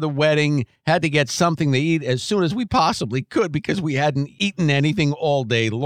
the wedding, had to get something to eat as soon as we possibly could because we hadn't eaten anything all day